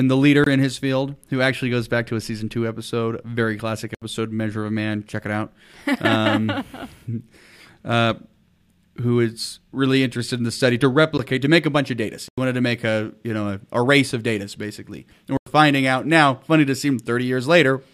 the leader in his field, who actually goes back to a season two episode, very classic episode, "Measure of a Man." Check it out. Um, Uh, who is really interested in the study to replicate to make a bunch of data. So wanted to make a you know a, a race of data basically, and finding out now. Funny to see him 30 years later,